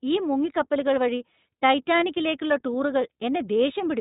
ഈ മുങ്ങിക്കപ്പലുകൾ വഴി ടൈറ്റാനിക്കിലേക്കുള്ള ടൂറുകൾ എന്നെ ദേഷ്യം